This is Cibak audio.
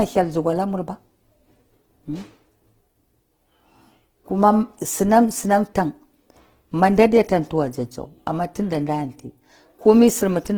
hyel zukwnumurba kuma tsunam tsunam ntank matete tiwa za tsau, amma dunta tati karmi tsuta duta